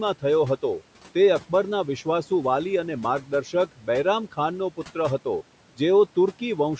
થયો હતો, તે અકબરના વિશ્વાસુ વાલી અને માર્ગદર્શક બૈરામ ખાનનો પુત્ર હતો, જેઓ તુર્કી